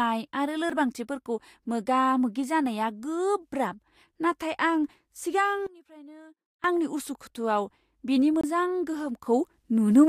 आरो लोरबांथिफोरखौ मोगा मोगि जानाया गोब्राब, नाथाय आं सिगांनिफ्राइनो आंनि उसुखुथुआव बेनि मोजां गोहोमखौ नुनो